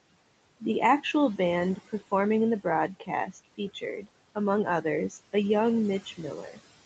The actual band performing in the broadcast featured, among others, a young Mitch Miller.